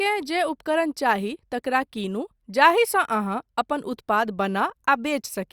जे उपकरण चाही, तकरा कीनू जाहिसँ अहाँ अपन उत्पाद बना आ बेच सकी।